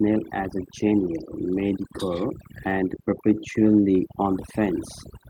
Snell as genial, mediocre, and perpetually on the fence.